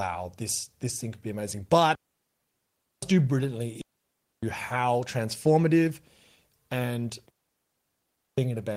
"Wow, this this thing could be amazing." But do brilliantly you how transformative and being in a